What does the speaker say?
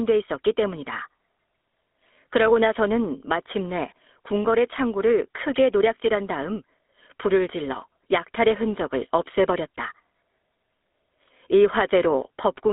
있었기 때문이다. 그러고 나서는 마침내 궁궐의 창고를 크게 노략질한 다음 불을 질러 약탈의 흔적을 없애버렸다. 이 화재로 법궁인